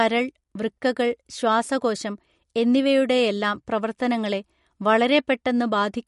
കരൾ വൃക്കകൾ ശ്വാസകോശം എന്നിവയുടെയെല്ലാം പ്രവർത്തനങ്ങളെ വളരെ പെട്ടെന്നു ബാധിക്കുന്ന